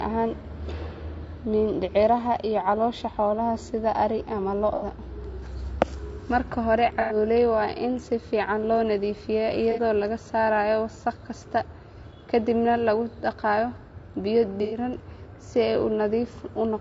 ahaan mindhicirka iyo caloosha xoolaha sida ari ama lo'.Marka hore caloolay waa in si fiican loo nadiifiyaa iyadoo laga saarayo wasakh kasta kadibna lagu dhaqayaa biyo diirran si ay u nadiif